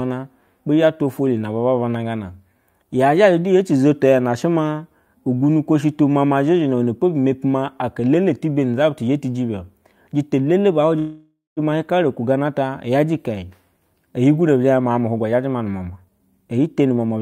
hwana bixhe twa felu na aba ba banagana ya zha jɛ du yeci akana she ma ugu mukoshi mama zhizina ma atealele eti bani zabutu zela zha ti gibe o jita ba hujima hika aku gana yaje kenye ehi gure buzhe hie mawu mu hugu zhaje ma nu muamua eteni ne muamua